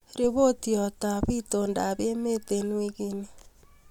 Ripotiab itondoab emet eng wikin